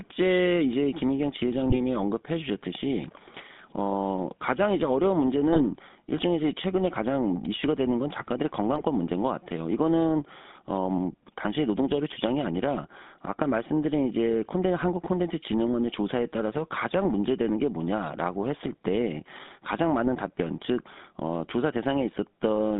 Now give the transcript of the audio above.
실제 이제 김희경 지회장님이 언급해 주셨듯이 어, 가장 이제 어려운 문제는 일종의 이제 최근에 가장 이슈가 되는 건 작가들의 건강권 문제인 것 같아요. 이거는 어, 음, 단순히 노동조합의 주장이 아니라 아까 말씀드린 이제 콘텐 한국 콘텐츠 진흥원의 조사에 따라서 가장 문제되는 게 뭐냐라고 했을 때 가장 많은 답변 즉 어, 조사 대상에 있었던